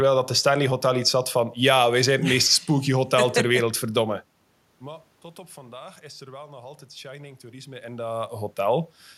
Terwijl dat de Stanley Hotel iets had van, ja, wij zijn het meest spooky hotel ter wereld, verdomme. Maar tot op vandaag is er wel nog altijd shining toerisme in dat hotel.